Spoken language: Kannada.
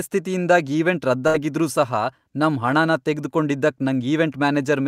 ಪರಿಸ್ಥಿತಿಯಿಂದಾಗ್ ಈವೆಂಟ್ ರದ್ದ್ ಆಗಿದ್ರೂ ಸಹ ನಮ್ ಹಣನ ತೆಗ್ದು ಕೊಂಡಿದ್ದಕ್ ನಂಗ್ ಈವೆಂಟ್ ಮ್ಯಾನೇಜರ್